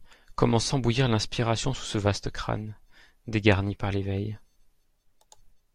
Comme on sent bouillir l'inspiration sous ce vaste crâne … dégarni par les veilles !